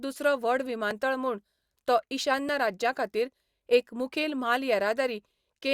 दुसरो व्हड विमानतळ म्हूण, तो ईशान्य राज्यांखातीर एक मुखेल म्हाल येरादारी